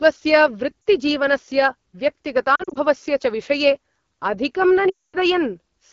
स्वस्य वृत्तिजीवनस्य व्यक्तिगतानुभवस्य च विषये अधिकं न निवेदयन्